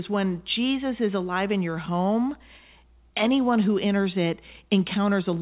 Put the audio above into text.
is when Jesus is alive in your home, anyone who enters it encounters a